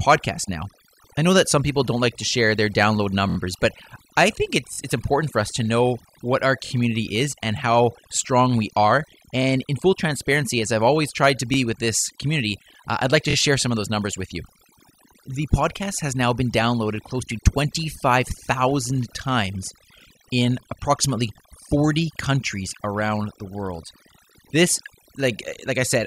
podcast now, I know that some people don't like to share their download numbers, but I think it's it's important for us to know what our community is and how strong we are. And in full transparency, as I've always tried to be with this community, uh, I'd like to share some of those numbers with you. The podcast has now been downloaded close to 25,000 times in approximately 40 countries around the world. This like like I said,